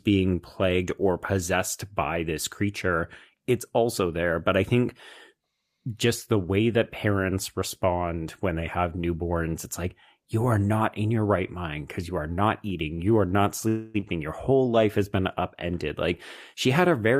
being plagued or possessed by this creature, it's also there. But I think just the way that parents respond when they have newborns, it's like, you are not in your right mind because you are not eating, you are not sleeping, your whole life has been upended. Like, she had a very